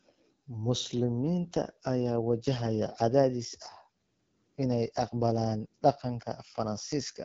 Muslimiinta ayaa wajahaya cadaadis ah inay aqbalaan dhaqanka Faransiiska